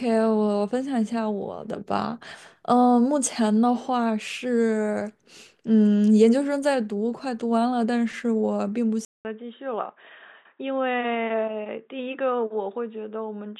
我分享一下我的吧。嗯、目前的话是，嗯，研究生在读，快读完了，但是我并不想再继续了，因为第一个我会觉得我们